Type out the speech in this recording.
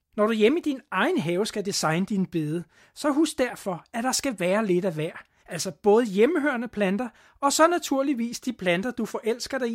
Når du hjemme i din egen have skal designe din bede, så husk derfor, at der skal være lidt af hver. Altså både hjemmehørende planter, og så naturligvis de planter, du forelsker dig